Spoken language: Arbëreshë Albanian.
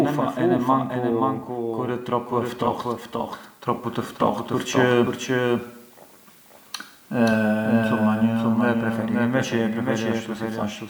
vesh… zë fill pameta të vesh te shuburtira, te skolla, e hënia ngë ë facili.